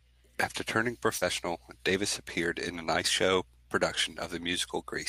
After turning professional, Davis appeared in an ice show production of the musical "Grease".